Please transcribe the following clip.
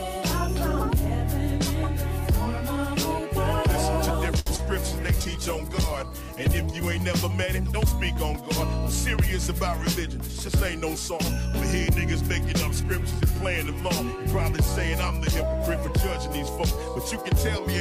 on God. And if you ain't never met him, don't speak on God. I'm serious about religion, this just ain't no song. We hear niggas making up scriptures and playing them long. Probably saying I'm the hypocrite for judging these folks. But you can tell me